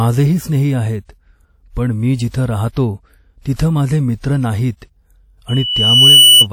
माझेही स्नेही आहेत, पण मी जिथं राहतो तिथं माझे मित्र नाहीत आणि त्यामुळे मला